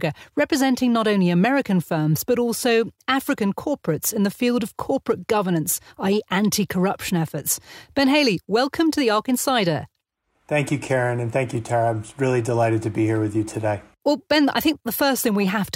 representing not only American firms, but also African corporates in the field of corporate governance, i.e., anti corruption efforts. Ben Haley, welcome to the ARC Insider. Thank you, Karen, and thank you, Tara. I'm really delighted to be here with you today. Well, Ben, I think the first thing we have to